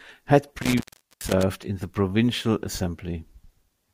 had served in the provincial assembly.